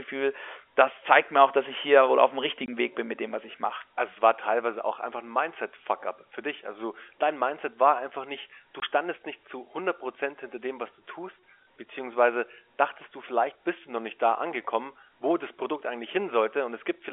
Gefühl, das zeigt mir auch, dass ich hier wohl auf dem richtigen Weg bin mit dem, was ich mache. Also es war teilweise auch einfach ein Mindset-Fuck-up für dich. Also dein Mindset war einfach nicht, du standest nicht zu 100% Prozent hinter dem, was du tust, beziehungsweise dachtest du vielleicht, bist du noch nicht da angekommen, wo das Produkt eigentlich hin sollte. Und es gibt